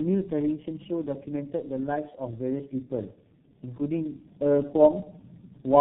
new television show documented the lives of various people including Er Kwong